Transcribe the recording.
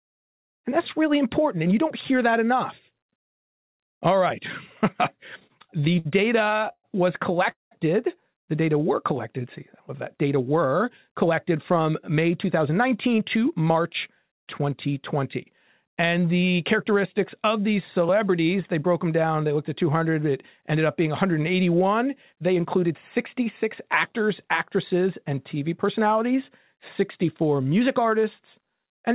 And that's really important. And you don't hear that enough. All right. the data was collected. The data were collected. See, of that data were collected from May 2019 to March 2020. And the characteristics of these celebrities, they broke them down. They looked at 200. It ended up being 181. They included 66 actors, actresses, and TV personalities, 64 music artists, and